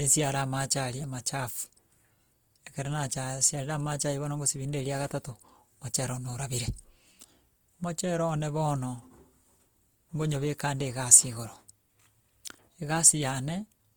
nsiare amache aria amachafu. Ekero nachaaa siarire amache aywo bono ngosibinde eria gatato, mochere one orabire, omochere one bono ngonyobekande egasi igoro, egasi yane